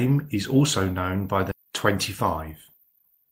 is also known by the "Twenty-Five".